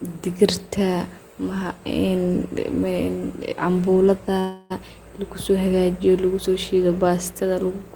boshada , lugushido